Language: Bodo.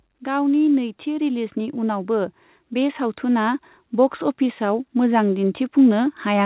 गावनि नैथि रिलिजनि उनावबो बे सावथुना बक्स अफिसाव मोजां दिन्थिफुंनो हायाखैमोन।